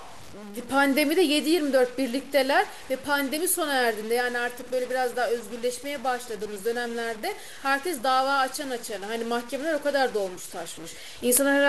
pandemide 7-24 birlikteler ve pandemi sona erdiğinde yani artık böyle biraz daha özgürleşmeye başladığımız dönemlerde herkes dava açan açana hani mahkemeler o kadar dolmuş taşmış. İnsanlar